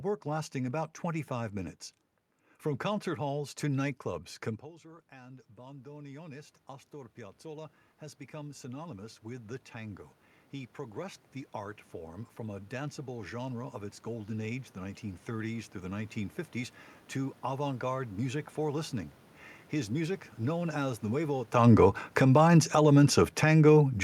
work lasting about 25 minutes. From concert halls to nightclubs, composer and bandoneonist Astor Piazzolla has become synonymous with the tango. He progressed the art form from a danceable genre of its golden age, the 1930s through the 1950s, to avant garde music for listening. His music, known as Nuevo Tango, combines elements of tango, jazz,